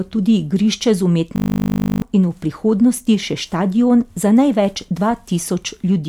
tudi igrišče z umetno in v prihodnosti še štadion za največ dva tisoč ljudi.